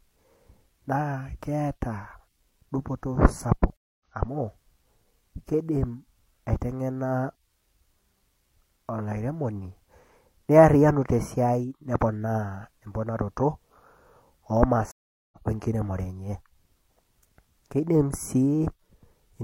naa keeta dupoto spuk oleng' amu kidim aiteng'ena olairemoni , neariyianu tesiai neponaa emponaroto omasaa wenkiremore enye kidim sii